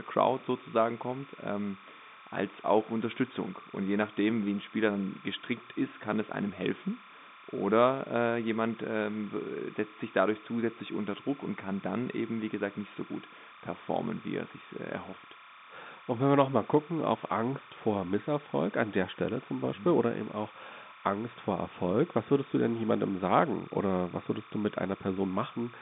Crowd sozusagen kommt, ähm, als auch Unterstützung. Und je nachdem, wie ein Spieler dann gestrickt ist, kann es einem helfen. Oder äh, jemand ähm, setzt sich dadurch zusätzlich unter Druck und kann dann eben, wie gesagt, nicht so gut performen, wie er sich äh, erhofft. Und wenn wir nochmal gucken auf Angst vor Misserfolg an der Stelle zum Beispiel mhm. oder eben auch Angst vor Erfolg, was würdest du denn jemandem sagen oder was würdest du mit einer Person machen,